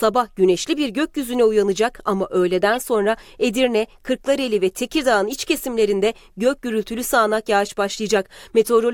sabah güneşli bir gökyüzüne uyanacak ama öğleden sonra Edirne, Kırklareli ve Tekirdağ'ın iç kesimlerinde gök gürültülü sağanak yağış başlayacak. Meteoroloji